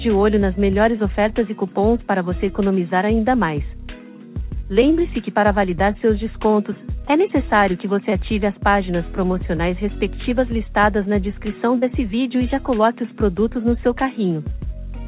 de olho nas melhores ofertas e cupons para você economizar ainda mais. Lembre-se que para validar seus descontos, é necessário que você ative as páginas promocionais respectivas listadas na descrição desse vídeo e já coloque os produtos no seu carrinho.